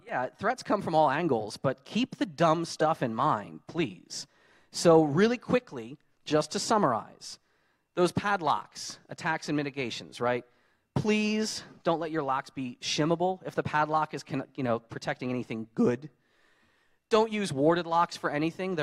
yeah, threats come from all angles, but keep the dumb stuff in mind, please. So really quickly, just to summarize, those padlocks, attacks and mitigations, right? Please don't let your locks be shimmable if the padlock is you know, protecting anything good. Don't use warded locks for anything.